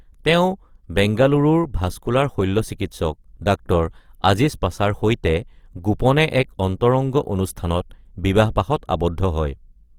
তেওঁঁ বেংগালুৰুৰ ভাছকুলাৰ শল্যচিকিৎসক ডাঃ আজিজ পাছাৰ সৈতে গোপনে এক অন্তৰংগ অনুষ্ঠানত বিবাহপাশত আবদ্ধ হয়।